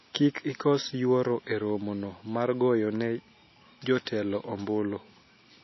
kik ikos yuoro e romo no mar goyo ne jotelo ombulu